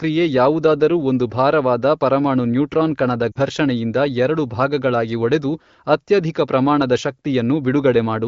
ಕ್ರಿಯೆ ಯಾವುದಾದರೂ ಒಂದು ಭಾರವಾದ ಪರಮಾಣು ನ್ಯೂಟ್ರಾನ್ ಕಣದ ಘಷ೯ಣೆಯಿಂದ ಎರಡು ಭಾಗಗಳಾಗಿ ಒಡೆದು ಅತ್ಯಧಿಕ ಪ್ರಮಾಣದ ಶಕ್ತಿಯನ್ನು ಬಿಡುಗಡೆ ಮಾಡುವ